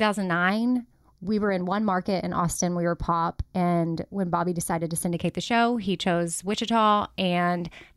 2009, we were in one market in Austin, we were pop. And when Bobby decided to syndicate the show, he chose Wichita. And